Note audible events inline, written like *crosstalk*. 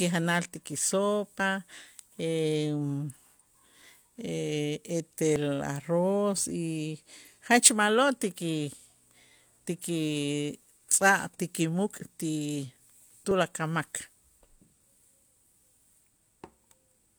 kijanal ti kisopa *hesitation* etel arroz y jach ma'lo' ti ki ti ki tz'aj ti ki muk' ti tulakal mak.